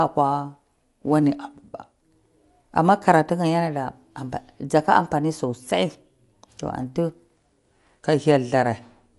geh akwa wani abu ba ama karatu kam yana da ampani dza ka ampani sosai toh anti ka hyel tur dzlare